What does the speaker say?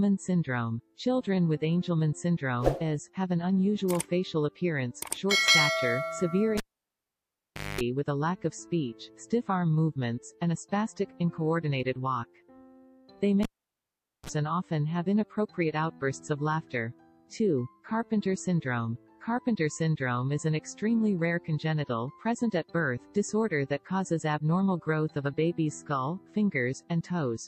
syndrome. Children with Angelman syndrome as, have an unusual facial appearance, short stature, severe with a lack of speech, stiff arm movements, and a spastic, uncoordinated walk. They may and often have inappropriate outbursts of laughter. 2. Carpenter syndrome. Carpenter syndrome is an extremely rare congenital, present at birth, disorder that causes abnormal growth of a baby's skull, fingers, and toes.